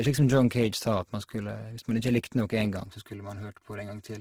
er slik som John Cage sa, at man skulle hvis man ikke likte noe én gang, så skulle man hørt på det en gang til.